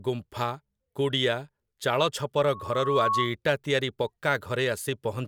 ଗୁମ୍ଫା, କୁଡ଼ିଆ, ଚାଳଛପର ଘରରୁ ଆଜି ଇଟା ତିଆରି ପକ୍କା ଘରେ ଆସି